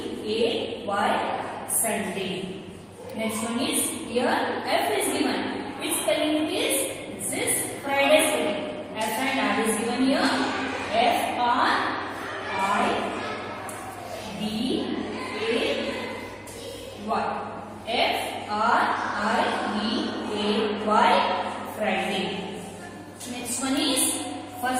A Y Sunday. Next one is here F is given. Which spelling it is? This is Friday spelling. F and R is given here. F R I D A Y. F R I D A Y Friday. Next one is first